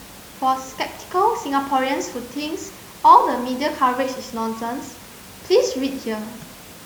for sceptical Singaporeans who thinks all the media coverage is nonsense please read here